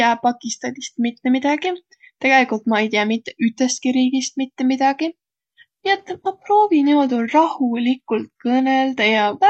tiiäq Pakistanist mitte midägi. Tegelikult ma ei tiiäq mitte ütestki riigist mitte midägi, nii et ma proovi niimuudu rahulikult kõnõldaq ja